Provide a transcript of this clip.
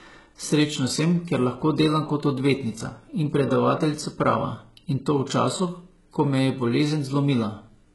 Srečna sem, ker lahko delam kot odvetnica in predavateljica prava, in to v času, ko me je bolezen zlomila.